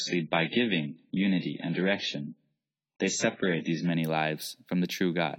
by giving unity and direction, they separate these many lives from the true God.